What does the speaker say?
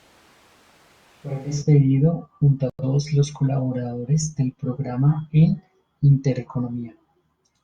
Fue despedido junto a todos los colaboradores del programa en Intereconomía.